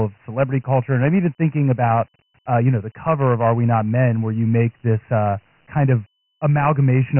of celebrity culture, and I'm even thinking about uh, you know the cover of Are We Not Men, where you make this uh, kind of amalgamation